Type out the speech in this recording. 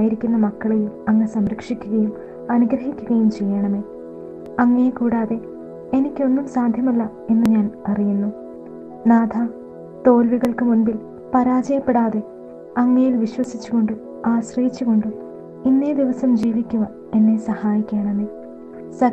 മക്കളെയും അങ്ങ് സംരക്ഷിക്കുകയും അനുഗ്രഹിക്കുകയും ചെയ്യണമേ അങ്ങേ കൂടാതെ എനിക്കൊന്നും സാധ്യമല്ല എന്ന് ഞാൻ അറിയുന്നു നാഥ തോൽവികൾക്ക് മുൻപിൽ പരാജയപ്പെടാതെ അങ്ങയിൽ വിശ്വസിച്ചുകൊണ്ടും ആശ്രയിച്ചുകൊണ്ടും ഇന്നേ ദിവസം ജീവിക്കുവാൻ എന്നെ സഹായിക്കണമേ